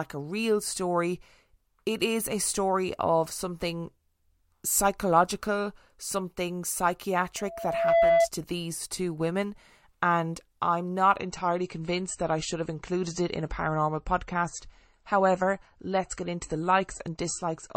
like a real story. It is a story of something psychological, something psychiatric that happened to these two women and I'm not entirely convinced that I should have included it in a paranormal podcast. However, let's get into the likes and dislikes